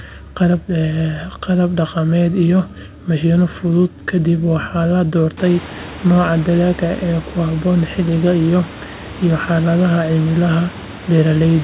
qalab dhaqameed iyo mashiinno fudud kadib waxaa la doortaa nooca dalagga ee ku habboon xilliga iyo xaaladda cimilada beeralaydu